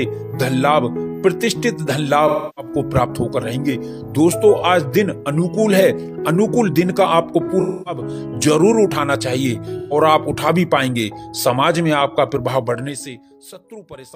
धन लाभ प्रतिष्ठित धन लाभ आपको प्राप्त होकर रहेंगे दोस्तों आज दिन अनुकूल है अनुकूल दिन का आपको पूरा लाभ जरूर उठाना चाहिए और आप उठा भी पाएंगे समाज में आपका प्रभाव बढ़ने से शत्रु परेशान